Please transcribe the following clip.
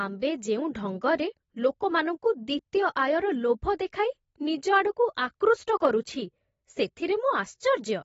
Amway ଯେଉଁ ଢଙ୍ଗରେ ଲୋକମାନଙ୍କୁ ଦ୍ୱିତୀୟ ଆୟର ଲୋଭ ଦେଖାଇ ନିଜ ଆଡ଼କୁ ଆକୃଷ୍ଟ କରୁଛି, ସେଥିରେ ମୁଁ ଆଶ୍ଚର୍ଯ୍ୟ।